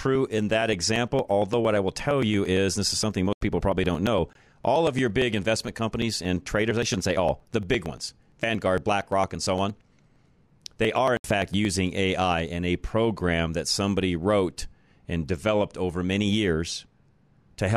true in that example, although what I will tell you is this is something most people probably don't know. All of your big investment companies and traders, I shouldn't say all, the big ones, Vanguard, BlackRock, and so on, they are fact using AI and a program that somebody wrote and developed over many years to